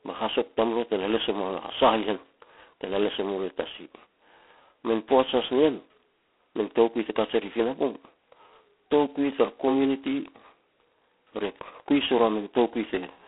ba hasop tamulo tena les moa lo a sah a ien, tena les moa lo i tasi. Min poaj has ni ien, min toukui te kaj ri pinapo, toukui tara community, re kui se ru a min toukui te